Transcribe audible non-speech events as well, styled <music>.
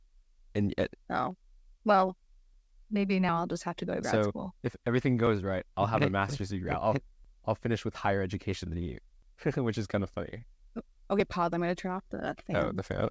And yet Oh. Well, maybe now I'll just have to go to grad so school. If everything goes right, I'll have a <laughs> master's degree. I'll I'll finish with higher education than you. which is kind of funny. Oh, okay, pause. I'm gonna turn off the fan. Oh, the fan.